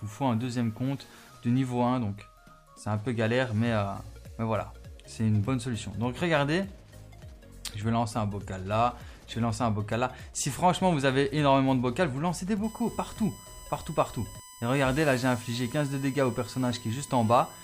faut un deuxième compte de niveau 1, donc c'est un peu galère, mais, euh, mais voilà, c'est une bonne solution. Donc regardez, je vais lancer un bocal là, je vais lancer un bocal là. Si franchement vous avez énormément de bocal, vous lancez des bocaux partout, partout, partout. Et regardez, là j'ai infligé 15 de dégâts au personnage qui est juste en bas.